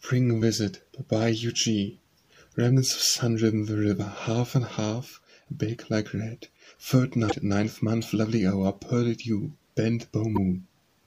Spring Visit by Bai Juyi Remnants of sun in the River, Half and Half, Bake Like Red, Third Night, Ninth Month, Lovely Hour, Pearly Dew, Bent Bow Moon.